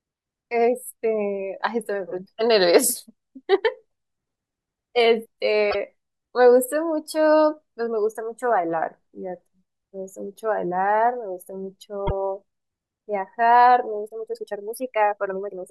Este, ay, estoy me puse nerviosa. Este, me gusta mucho, pues me gusta mucho bailar. fíjate. Me gusta mucho bailar, me gusta mucho. viajar, me gusta mucho escuchar música, por lo mismo de que me gusta